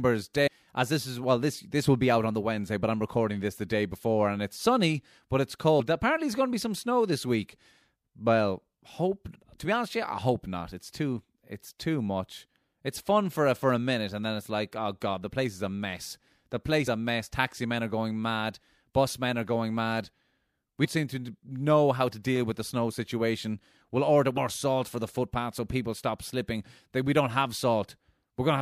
day. As this is well, this this will be out on the Wednesday, but I'm recording this the day before, and it's sunny, but it's cold. Apparently, it's going to be some snow this week. Well, hope to be honest, yeah, I hope not. It's too it's too much. It's fun for a, for a minute, and then it's like, oh god, the place is a mess. The place a mess. Taxi men are going mad. Bus men are going mad we seem to know how to deal with the snow situation. We'll order, we more salt for the footpath so people stop slipping. That we don't have salt. We're going to have